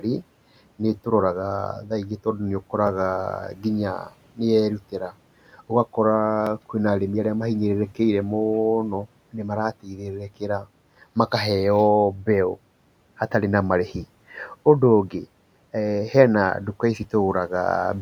nĩ tũroraga thaa ingĩ tondũ nĩ ũkoraga nginya nĩyerutĩra. Ũgakora kwĩna arĩmi arĩa mahinyĩrĩrĩkĩire mũno nĩ marateitherĩrĩkĩra makaheo mbeũ hatarĩ na marĩhi. Ũndũ ũngĩ, hena nduka ici tũgũraga